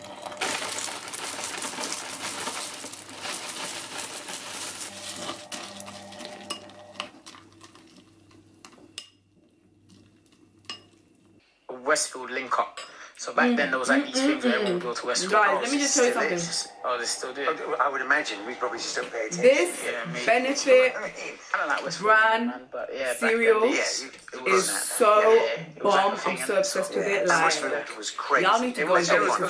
Westfield link up. So back mm. then there was like mm, these things where we mm, mm, would go to mm, Westfield. Guys, right, oh, let me just tell you something. Is. Oh, they still do. I would imagine we probably just don't pay attention. This yeah, benefit I, don't brand man, but cereal is so bomb. I'm so obsessed with it. Like, y'all need to go and get it because